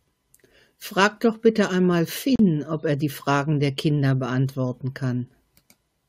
Frag doch bitte einmal Finn, ob er die Fragen der Kinder beantworten kann.